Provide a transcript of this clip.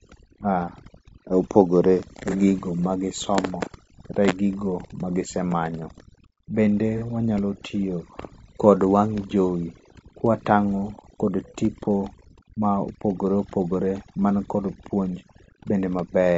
a opogore gi gigo ma gisomo kata gigo magisemanyo. Bende wanyolo tiyo kod wang' jowi kwatang'o kod tipo ma opogore opogore man kod puonj bende mabeyo.